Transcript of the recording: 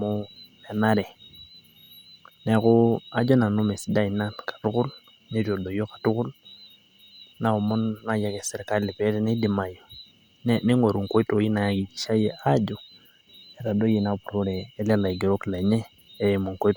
menare. neeku, ajo nanu mesidai ina katukul, neitu edoyio katukul.